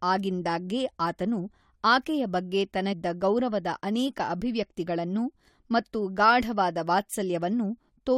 ಆಗಿಂದಾಗ್ಗೆ ಆತನು ಆಕೆಯ ಬಗ್ಗೆ ತನಗಿದ್ದ ಗೌರವದ ಅನೇಕ ಅಭಿವ್ಯಕ್ತಿಗಳನ್ನು ಮತ್ತು ಗಾಢವಾದ ವಾತ್ಸಲ್ಯವನ್ನು